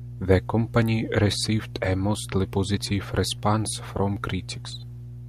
"The Company" received a mostly positive response from critics.